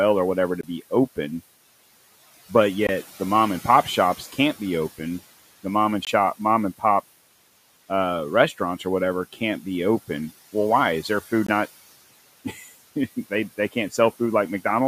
Bell or whatever to be open, but yet the mom and pop shops can't be open. The mom and shop mom and pop uh, restaurants or whatever can't be open. Well, why is their food not? they they can't sell food like McDonald's